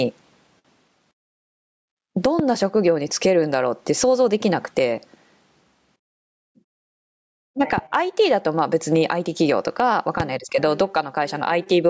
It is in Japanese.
どんな職業に就けるんだろうって想像できなくて、なんか IT だとまあ別に IT 企業とかわかんないですけど、どっかの会社の IT 部